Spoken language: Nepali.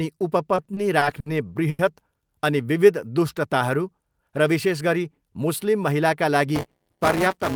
उपपत्नी राख्ने बृहत अनि विविध दुष्टताहरू र विशेषगरी मुस्लिम महिलाका लागि पर्याप्त मात्रामा